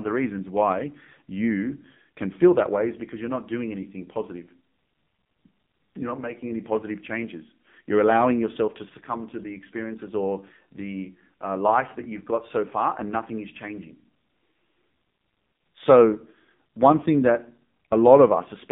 the reasons why you can feel that way is because you're not doing anything positive. You're not making any positive changes. You're allowing yourself to succumb to the experiences or the uh, life that you've got so far, and nothing is changing. So, one thing that a lot of us,